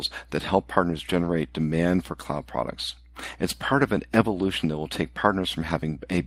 that help partners generate demand for cloud products. It's part of an evolution that will take partners from having a